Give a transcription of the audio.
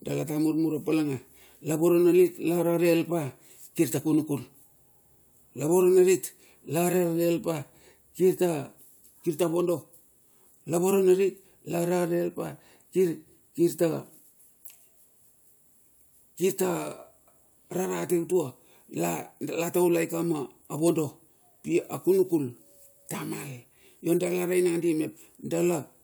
Dala tar murmur apalanga lavoro narit lararel pa kirta kunukul lavoro narit lararel pa kirta kirta rarate utua lataulai ka ma vondo. Pi a kunukul tamal. Io dala rei nandi niep dala